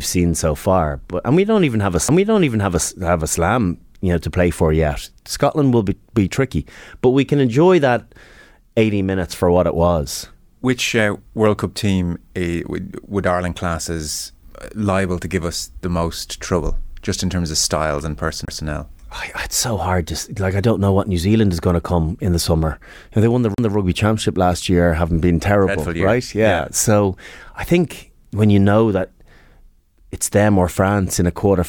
seen so far. But and we don't even have a have a slam you know to play for yet. Scotland will be, be tricky, but we can enjoy that eighty minutes for what it was. Which uh, World Cup team uh, would Ireland class as uh, liable to give us the most trouble, just in terms of styles and personnel? It's so hard to like. I don't know what New Zealand is going to come in the summer. You know, they won the rugby championship last year, having been terrible, right? Yeah. yeah. So I think when you know that it's them or France in a quarter